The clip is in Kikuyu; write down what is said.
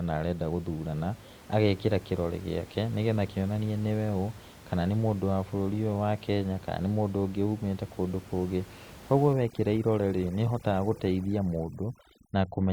arenda gũthurana agekĩra kĩrore gĩake nĩgetha kĩonanie nĩwe ũũ kana nĩ mũndũ wa bũrũri ũyũ wa Kenya kana nĩ mũndũ ũngĩ ũmĩte kũndũ kũngĩ kwa ũguo wekĩra irore-rĩ nĩ ũhotaga guteithia mũndũ na